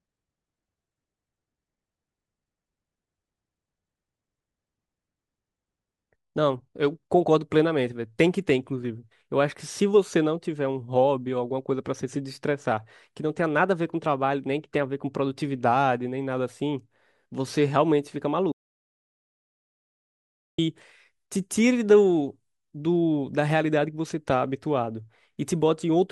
Não, eu concordo plenamente, velho. Tem que ter, inclusive. Eu acho que se você não tiver um hobby ou alguma coisa pra você se destressar, que não tenha nada a ver com trabalho, nem que tenha a ver com produtividade, nem nada assim, você realmente fica maluco, que te tire do, do, da realidade que você está habituado e te bote em outro